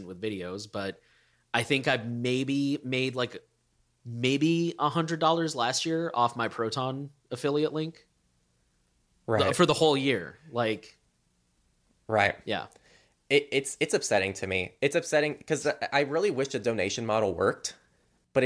with videos, but I think I've maybe made like maybe a hundred dollars last year off my Proton affiliate link. Right. For the whole year. Like Right. Yeah. It, it's it's upsetting to me. It's upsetting because I really wish the donation model worked, but